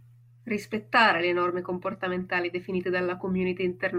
Rispettare le norme comportamentali definite dalla community